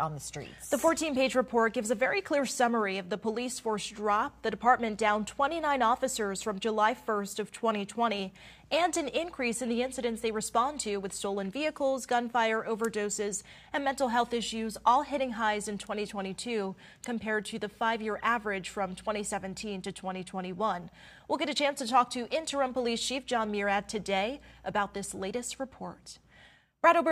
on the streets. The 14 page report gives a very clear summary of the police force drop, the department down 29 officers from July 1st of 2020, and an increase in the incidents they respond to with stolen vehicles, gunfire, overdoses, and mental health issues all hitting highs in 2022 compared to the five year average from 2017 to 2021. We'll get a chance to talk to to Interim Police Chief John Murad today about this latest report. Brattleboro